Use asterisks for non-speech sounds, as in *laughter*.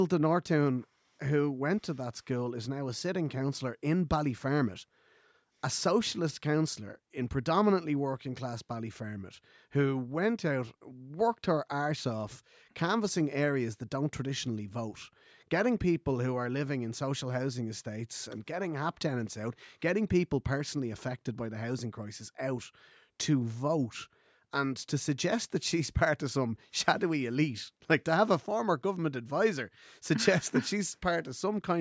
de Nortúin, who went to that school, is now a sitting councillor in Ballyfermot, a socialist councillor in predominantly working class Ballyfermot, who went out, worked her arse off, canvassing areas that don't traditionally vote, getting people who are living in social housing estates and getting HAP tenants out, getting people personally affected by the housing crisis out to vote and to suggest that she's *laughs* part of some shadowy elite, like to have a former government advisor suggest that she's *laughs* part of some kind